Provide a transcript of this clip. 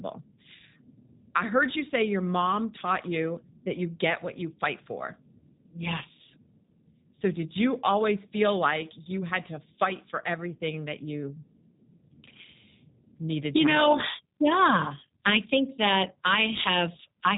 I heard you say your mom taught you that you get what you fight for. Yes. So, did you always feel like you had to fight for everything that you needed you know, have? Yeah. I think that I have, I